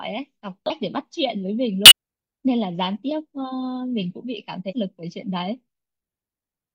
ấy gặp cách để bắt chuyện với mình nên là gián tiếp ờ, mình cũng bị cảm thấy lực về chuyện đấy